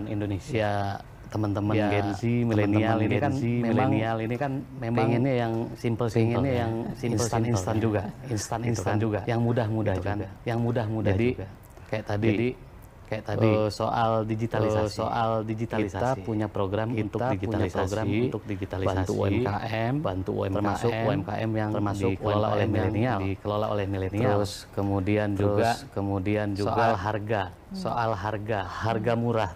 Indonesia. Ya, teman-teman Gen Z, milenial ini kan memang pengennya yang simple-simple, yang instan-instan juga, gitu kan, yang mudah-mudah juga. Jadi kayak tadi eh, soal digitalisasi, kita punya program untuk digitalisasi, bantu UMKM, termasuk UMKM yang dikelola oleh milenial. Terus kemudian juga soal harga. Hmm.